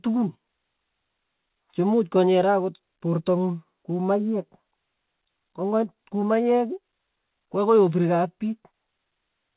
tukuk che muuch konyere akot porta ng'ung, ku maiyek, ko ng'oit ku maiyek ko akoi opirkei ak pik.